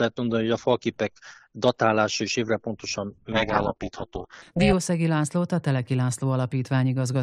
lehet mondani, hogy a falképek datálása is évre pontosan megállapítható. Diószegi Lászlót a Teleki László Alapítvány